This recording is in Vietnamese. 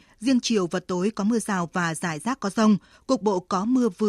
riêng chiều và tối có mưa rào và rải rác có rông, cục bộ có mưa vừa,